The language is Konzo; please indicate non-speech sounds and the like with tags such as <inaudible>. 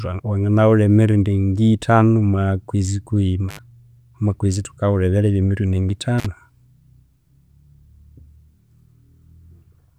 <hesitation> wanganaghulha emirundi ngi thanu omwa kwezi kughima omwa kwezi thukaghulha ebyalhya ebye mirundi ngi thanu